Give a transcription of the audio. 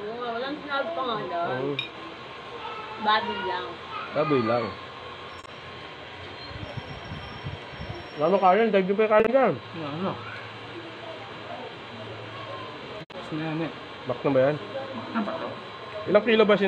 Oo nga, walang sinabi pa nga doon. Oo, Baboy lang. baboy lang. Wala mo kanin, dagdag pa yung kanin ka. Yan, ano? Max na yan eh. Bak na ba yan? Ano ba to? Ilang kilo ba